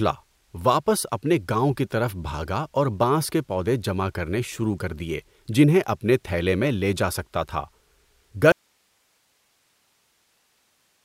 واپس اپنے گاؤں کی طرف بھاگا اور بانس کے پودے جمع کرنا شروع کر دیے جنہیں اپنے تھیلے میں لے جا سکتا تھا۔ گرم